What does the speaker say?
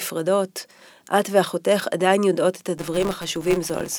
נפרדות, את ואחותך עדיין יודעות את הדברים החשובים זו על זו,